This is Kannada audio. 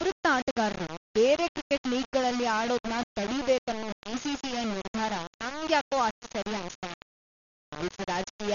ನಿವೃತ್ತ ಆಟಗಾರ್ರು ಬೇರೆ ಕ್ರಿಕೆಟ್ ಲೀಗ್‌ಗಳಲ್ಲ್ ಆಡೋದ್ನ ತಡಿಬೇಕನ್ನೋ ಬಿ.ಸಿ.ಸಿ.ಐ. ನಿರ್ಧಾರ ನಂಗ್ಯಾಕೋ ಅಷ್ಟ್ ಸರಿ ಅನ್ಸ್ತಾ ಇಲ್ಲ, ಹೊಲ್ಸ್ ರಾಜ್ಕೀಯ